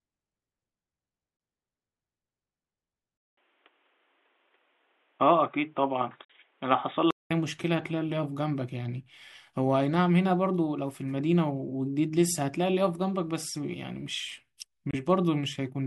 اه اكيد طبعا لو حصل لك اي مشكله هتلاقي اللي يقف جنبك يعني هو اي نعم هنا برضو لو في المدينه و- وجديد لسه هتلاقي اللي يقف جنبك بس يعني مش مش برضو مش هيكون